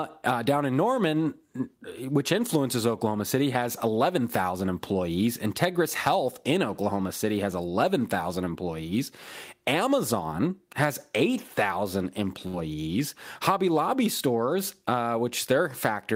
uh, down in Norman, which influences Oklahoma City, has 11,000 employees. Integris Health in Oklahoma City has 11,000 employees. Amazon has 8,000 employees. Hobby Lobby stores, uh, which their factory,